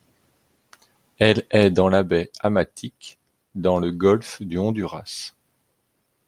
Elle est dans la baie Amatique, dans le golfe du Honduras.